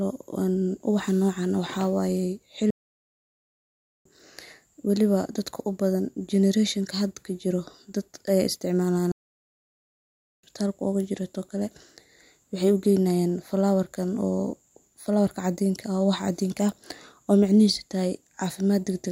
ubaxan nocan waxaa waye xiligu weliba dadka ubathan jenereshonka hada jiro dad ayaa istricmalana ispitral ogajiro oo kale waxey ugeynayan flawarkan oo flawarkan cadinka ubaxa cadinka ah oo micnihisa tahay cafimad dag dag